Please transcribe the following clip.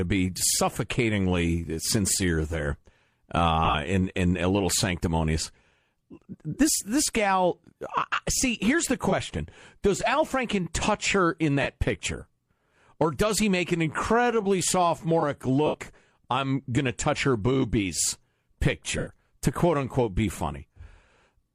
to be suffocatingly sincere there, uh, and in a little sanctimonious. This this gal, I, see, here's the question: Does Al Franken touch her in that picture, or does he make an incredibly sophomoric look? I'm gonna touch her boobies picture to quote unquote be funny.